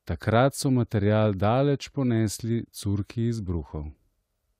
Takrat so material daleč ponesli curki izbruhov.